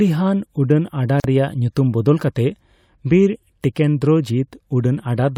ᱛᱩᱞᱤᱦᱟᱞ ᱩᱰᱟᱹᱱ ᱟᱰᱟ ᱨᱮᱭᱟᱜ ᱧᱩᱛᱩᱢ ᱵᱚᱫᱚᱞ ᱠᱟᱛᱮ ᱵᱤᱨ ᱴᱤᱠᱮᱱᱫᱨᱚᱡᱤᱛ ᱩᱰᱟᱹᱱ ᱟᱰᱟ